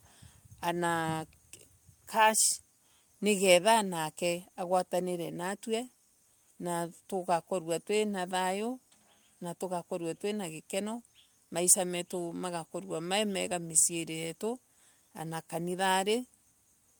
wana cash. niketha wanake agatanire natue na tugakorwa twina thayo na tugakorwa twina gikena tugakorwa twina thayu na maisha metu magakorwe me meega misiiri yetu wana kanithari